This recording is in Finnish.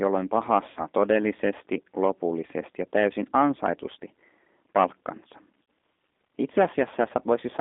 jolloin paha saa todellisesti, lopullisesti ja täysin ansaitusti palkkansa. Itse asiassa voisi